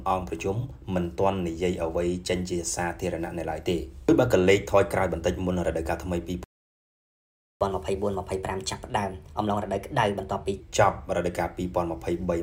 អង្គប្រជុំមិនទាន់និយាយអ្វីចេញជាសាធារណៈនៅឡើយទេគឺបើកលេខថយក្រោយបន្តិចមុនរដូវកាលថ្មី2024-25ចាប់ផ្ដើមអំឡុងរដូវក្តៅបន្ទាប់ពីចប់រដូវកាល